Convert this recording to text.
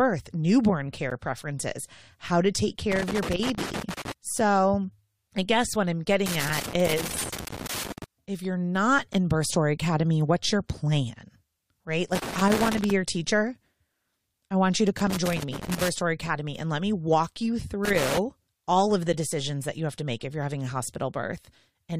birth, newborn care preferences, how to take care of your baby. So, I guess what I'm getting at is if you're not in Birth Story Academy, what's your plan? Right? Like, I want to be your teacher. I want you to come join me in Birth Story Academy and let me walk you through all of the decisions that you have to make if you're having a hospital birth and